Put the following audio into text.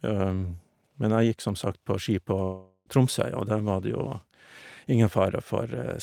Men jeg gikk som sagt på ski på Tromsøya, og der var det jo ingen fare for